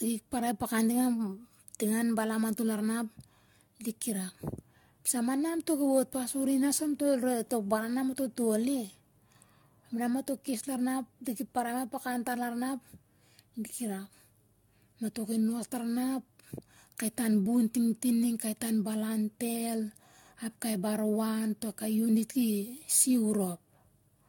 di parai pakan tingam tingan balam matol larna ap dit ki rak ep sa ma na amto kes larna diki parai ep pakan tar larna ap ditki rak mato ki nos larna ap kai tan bun tintin ning kai tan balan tel ap kai bar wan to kai yun dit ki siu rop